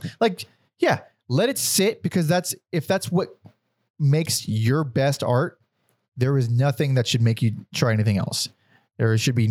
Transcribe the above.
Like, yeah, let it sit because that's if that's what makes your best art, there is nothing that should make you try anything else. There should be